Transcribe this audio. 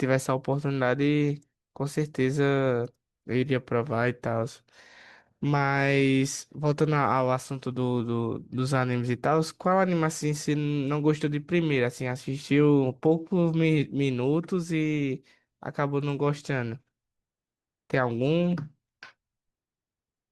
tivesse a oportunidade, com certeza eu iria provar e tal. Mas, voltando a- ao assunto do, do- dos animes e tal, qual anime assim você não gostou de primeira? Assim, assistiu poucos mi- minutos e acabou não gostando? Tem algum?